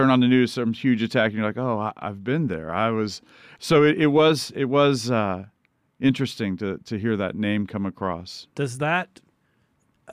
on the news, some huge attack, and you're like, oh, I, have been there. I was. So it, it was it was uh, interesting to to hear that name come across. Does that